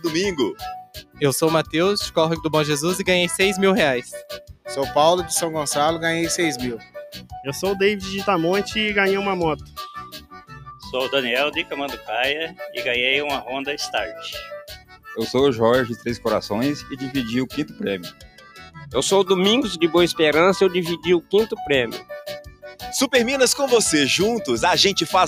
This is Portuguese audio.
domingo. Eu sou o Matheus, de Córrego do Bom Jesus, e ganhei 6 mil reais. Sou Paulo, de São Gonçalo, ganhei 6 mil. Eu sou o David de Itamonte e ganhei uma moto. Sou o Daniel de Camanducaia e ganhei uma Honda Start. Eu sou o Jorge de Três Corações e dividi o quinto prêmio. Eu sou o Domingos de Boa Esperança e eu dividi o quinto prêmio. Super Minas com você, juntos a gente faz